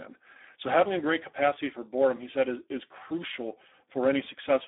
So having a great capacity for boredom, he said, is, is crucial for any successful